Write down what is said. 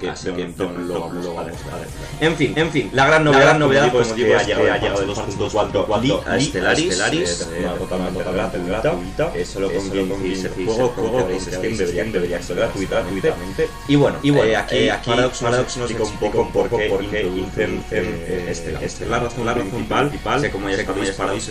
Así que de momento lo vamos a dejar En fin, la gran novedad, como digo, es que ha llegado el parche 2.4 Lee a Stellaris eh, de forma totalmente gratuita. Eh, solo con que iniciéis el juego, con que abréis Steam, debería actualizarse gratuitamente. Y bueno, eh, aquí Paradox nos explica un poco por qué introducen eh, este launcher. La razón principal es que, como ya sabéis,